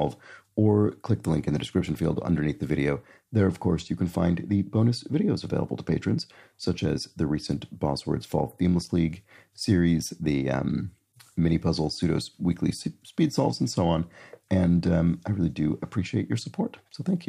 or click the link in the description field underneath the video. There, of course, you can find the bonus videos available to patrons, such as the recent Words Fall Themeless League series, the um, mini puzzles, pseudos, weekly speed solves, and so on. And um, I really do appreciate your support. So thank